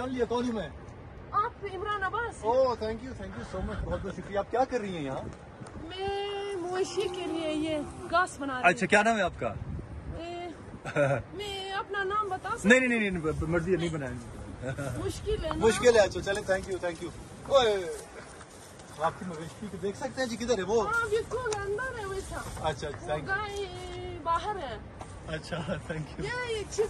लिया कौन मैं आप Imran Abbas oh thank you thank you so much बहुत बहुत शुक्रिया आप क्या कर रही हैं यहाँ मैं मवेशी के लिए ये घास बना रही अच्छा क्या नाम है आपका मैं अपना नाम बता नहीं नहीं नहीं, मर्जी नहीं बनाया मुश्किल है मुश्किल है अच्छा चले थैंक यू थैंक यू आपकी मवेशी देख सकते हैं जी किधर है वो हाँ, अंदर अच्छा थैंक यू बाहर है अच्छा थैंक यू ये चीज